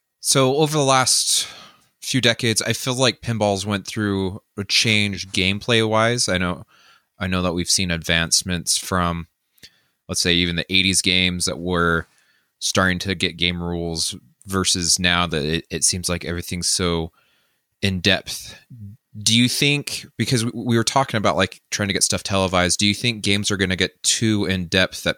So over the last few decades, I feel like pinballs went through a change gameplay wise. I know I know that we've seen advancements from let's say even the 80s games that were starting to get game rules versus now that it, it seems like everything's so in depth do you think because we were talking about like trying to get stuff televised do you think games are going to get too in depth that